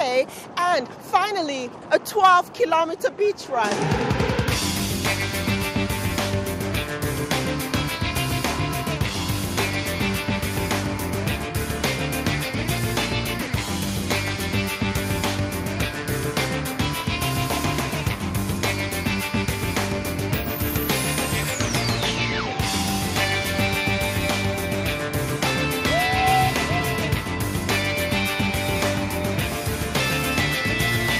bay, and finally a 12 kilometer beach run.